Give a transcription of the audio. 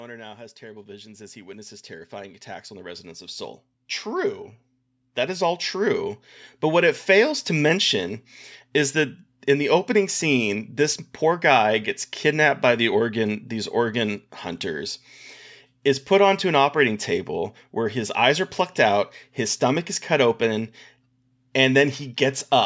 donor now has terrible visions as he witnesses terrifying attacks on the residents of Seoul. True. That is all true. But what it fails to mention is that in the opening scene, this poor guy gets kidnapped by the organ these organ hunters is put onto an operating table where his eyes are plucked out, his stomach is cut open, and then he gets